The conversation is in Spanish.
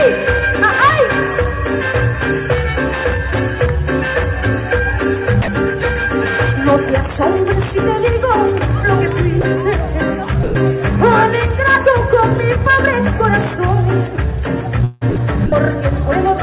¡Ay! No te asombres si te digo lo que tú hice. Un ingrato con mi padre.